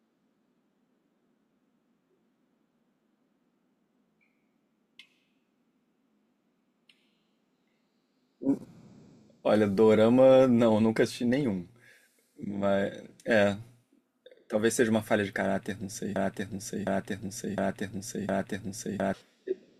Olha, Dorama, não, nunca assisti nenhum. Mas, é, talvez seja uma falha de caráter, não sei.